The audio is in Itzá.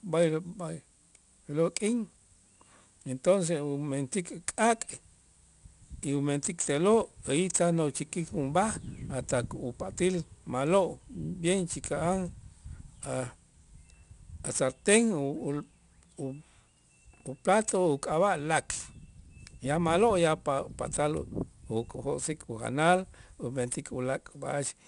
b'ay- b'ay je'lo' k'in, entonces umentik k'aak' y umentik te'lo' alli tan uchikil ub'aj hasta ku'upat'äl ma'lo' bien chika'an a' sartén u- u- u plato uk'ab'a' lak ya ma'lo' ya pa- patal ukojok'sik ujanal umentik ulaak' b'a'ax